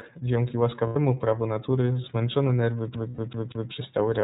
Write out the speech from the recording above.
dzięki łaskawemu prawu Natury, zmęczone nerwy przestały